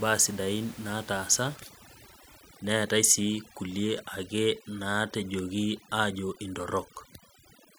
imbaa sidain nataasa, neatai ake kulie naatejoki aajo intorok.